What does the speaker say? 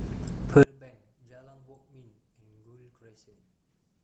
Pearl Bank Jalan Kwok Min and Gul Crescent